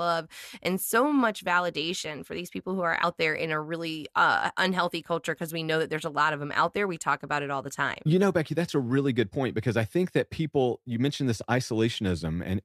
love, and so much validation for these people who are out there in a really uh, unhealthy culture because we know that there's a lot of them out there. We talk about it all the time. You know, Becky, that's a really good point because I think that people, you mentioned this isolationism, and,